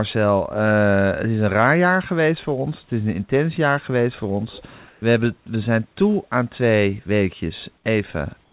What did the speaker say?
Marcel, eh, het is een raar jaar geweest voor ons. Het is een intens jaar geweest voor ons. We, hebben, we zijn toe aan twee weekjes even